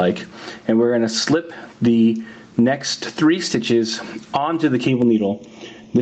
like, and we're going to slip the next three stitches onto the cable needle. This is